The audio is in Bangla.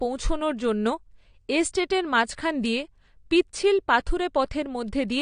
পৌঁছানোর জন্য এস্টেটের মাঝখান দিয়ে, পিচ্ছিল পাথুরে পথের মধ্য দিয়ে